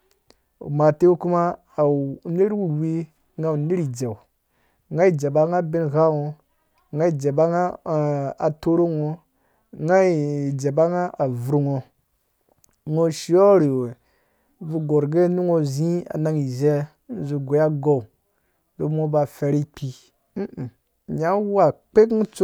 umateu kuma awu nerwuwi awu uner dzei ngha dzebangha ubingha ngho ngha dzeba ngha er a torhongho ngha dzeba ngha a vurngho ngho shiwo ru vu gorgee ngho zi nan zee zu goi a gau ru ngho ba fur ikpii ii nyanghu wuha kpekum